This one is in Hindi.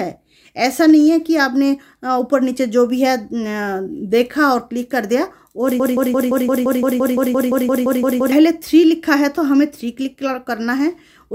है ऐसा नहीं है कि आपने ऊपर नीचे जो भी है देखा और क्लिक कर दिया वो पहले थ्री लिखा है तो हमें थ्री क्लिक करना है